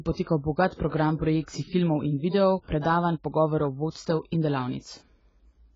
potekal bogat program projekcij filmov in videov, predavanj, pogovorov, vodstev in delavnic.